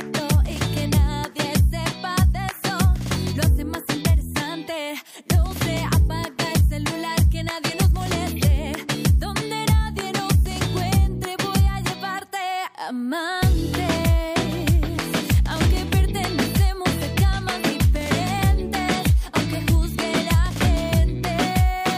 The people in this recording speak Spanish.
Amantes, aunque pertenecemos a camas diferentes, aunque juzgue la gente.